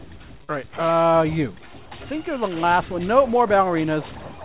Right, uh, you. I think you're the last one. No more ballerinas.